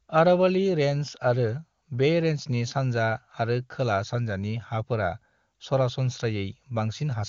Aravalli range आरो बे रेन्जनि सानजा आरो खोला-सान्जानि हाफोरा सरासनस्रायै बांसिन